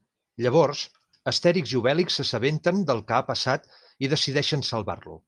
Llavors, Astèrix i Obèlix s'assabenten del que ha passat i decideixen salvar-lo.